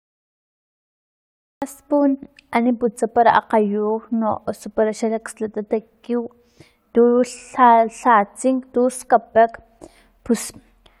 spun ani putsa pero akgayunu osu para xa lakslatata kiw tu lha- lha tsink tuskapak pus